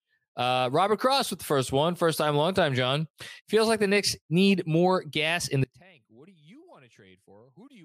Uh, Robert Cross with the first one, first time, long time, John. Feels like the Knicks need more gas in the